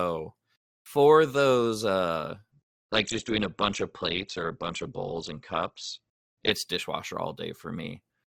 so for those uh like just doing a bunch of plates or a bunch of bowls and cups it's dishwasher all day for me